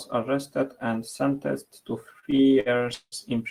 arrested and sentenced to three years